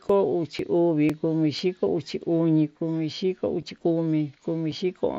uxi uvi, komixhiko uxi uñi, komixhiko uxi komi, komixhiko